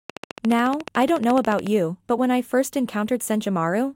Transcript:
Now, I don't know about you, but when I first encountered Senjumaru,